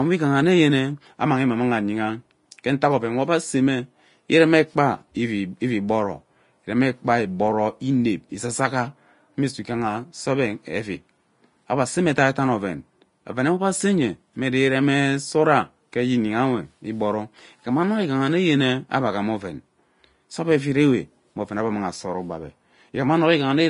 we ighahne ammangme annang ayiha gee ntak oven we ebe aseme irem ekpa evi gboro inep izazaga imisu igha soap evid ebe seme edaidan oven, oven nwe ebe asenye imiri irem sora ke ye inhiya igboro igham ano we igham mme ebe gham oren soap evid mmi oven we ebe mmang asora ugba ebe igham ano we ighame